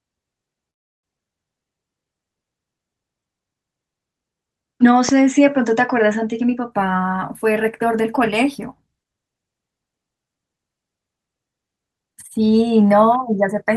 No sé si de pronto te acuerdas, Santi, que mi papá fue rector del colegio. Sí, no, Ya se